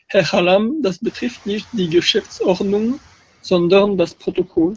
Herr Hallam, das betrifft nicht die Geschäftsordnung, sondern das Protokoll.